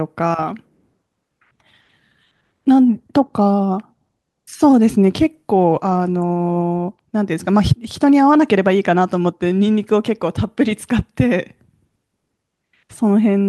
とかなんとかそうですね。結構、あのーなんていうんですか、まあ、ひ人に合わなければいいかなと思って、ニンニクを結構たっぷり使って、その辺